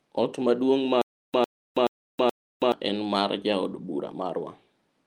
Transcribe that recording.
ot maduong' mar en mar jaod bura marwa